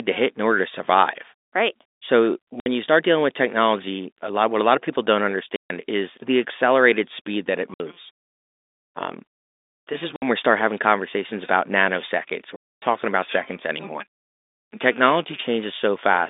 to hit in order to survive. Right. So when you start dealing with technology, a lot what a lot of people don't understand is the accelerated speed that it moves. Um, this is when we start having conversations about nanoseconds. We're talking about seconds anymore. Technology changes so fast